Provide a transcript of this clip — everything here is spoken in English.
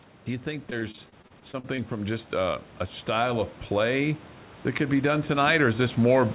Do you think there's something from just uh, a style of play that could be done tonight, or is this more